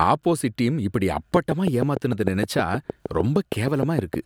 opposite team இப்படி அப்பட்டமா ஏமாத்துனத நினைச்சா ரொம்ப கேவலமா இருக்கு